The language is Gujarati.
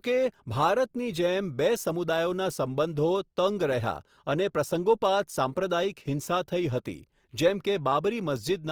કે, ભારતની જેમ, બે સમુદાયોના સંબંધો તંગ રહ્યા અને પ્રસંગોપાત સાંપ્રદાયિક હિંસા થઈ હતી, જેમ કે બાબરી મસ્જિદના